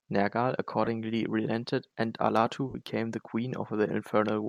Nergal accordingly relented, and Allatu became the queen of the infernal